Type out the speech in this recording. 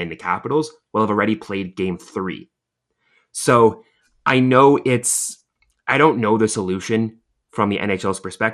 and the Capitals, will have already played game three. So I know it's, I don't know the solution from the NHL's perspective